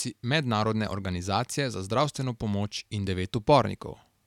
mednarodne organizacije za zdravstveno pomoč in devet upornikov.